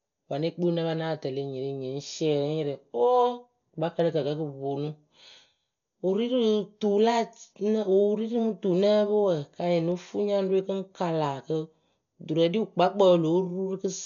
wǝ ne kpii wɨ nǝpɨ náa tɛlɩ nyiriŋnyi ŋ sɩɛrɩ ŋ yɩrɩ wooo kɨkpakǝ lǝgǝ kǝ kj poonu wɨ ri rɨ tu wɨ láa nǝ wɨ wɨrirɨ mɨ tu nǝ́ǝ pɨ wǝ kanyɩŋ no fuu nyaŋɖǝ we kɨŋ kala kɨ duturǝ ɖi wɨkpakpǝ wɨlo lóo ru rɨkɨsa